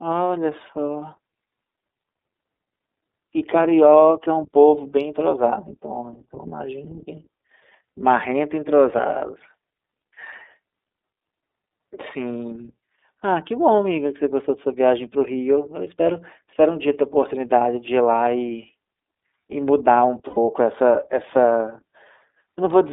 Olha só. E carioca é um povo bem entrosado, então, então imagino que... Marrento e entrosado. Sim. Ah, que bom, amiga, que você gostou da sua viagem para o Rio. Eu espero, espero um dia ter a oportunidade de ir lá e, e mudar um pouco essa, essa, eu não vou